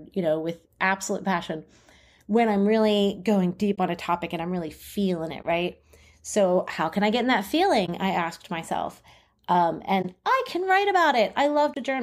you know, with absolute passion? When I'm really going deep on a topic and I'm really feeling it, right? So, how can I get in that feeling? I asked myself. Um, and I can write about it. I love to journal.